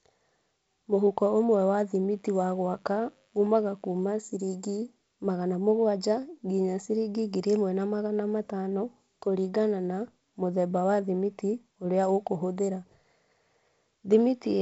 Mũhũko ũmwe wa thimiti wa gwaka umaga kuma ciringi magana mũgwanja nginya ciringi ngiri imwe na magana matano kũringana na mũthemba wa thimiti ũrĩa ũkũhuthĩra. Thimiti